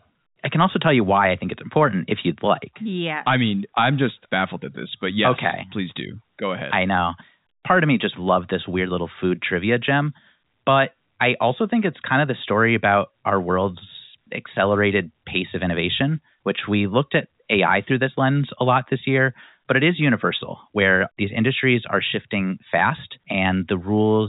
I can also tell you why I think it's important if you'd like. Yes. I mean, I'm just baffled at this, but yes, okay. please do. Go ahead. I know. Part of me just loved this weird little food trivia gem, but I also think it's kind of the story about our world's accelerated pace of innovation, which we looked at AI through this lens a lot this year. But it is universal where these industries are shifting fast and the rules